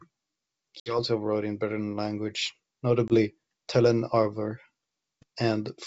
He also wrote in the Breton language, notably "Telenn-Arvor" and